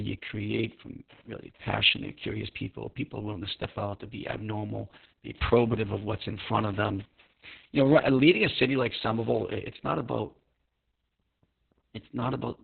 you create from really passionate, curious people, people willing to step out to be abnormal, be probative of what's in front of them. You know, leading a city like Somerville, it's not about it's not about